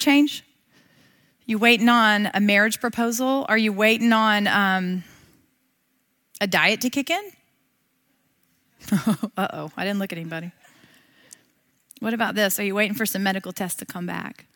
change? You waiting on a marriage proposal? Are you waiting on um, a diet to kick in? uh oh, I didn't look at anybody. What about this? Are you waiting for some medical tests to come back?